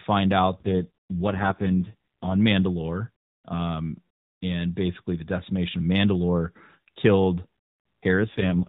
find out that what happened on Mandalore um, and basically the decimation of Mandalore killed Harris family